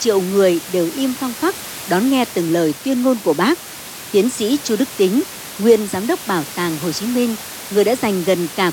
triệu người đều im phăng phắc đón nghe từng lời tuyên ngôn của bác. Tiến sĩ Chu Đức Tính, nguyên giám đốc Bảo tàng Hồ Chí Minh, người đã dành gần cả